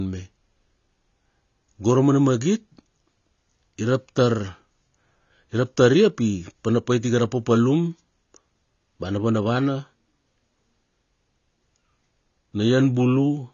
me. Go ra mana magit i rap tar, i rap taria pi pana pait iga ra papalum, ba na vanavana, na ian bulu,